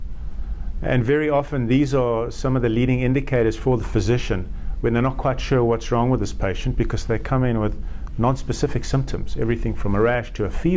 And very often, these are some of the leading indicators for the physician when they're not quite sure what's wrong with this patient because they come in with non-specific symptoms, everything from a rash to a fever.